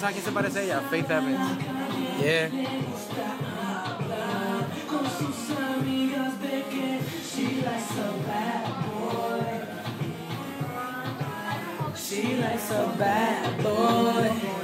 ¿Sabes quién se parece Faith Evans. Yeah. She likes a bad boy.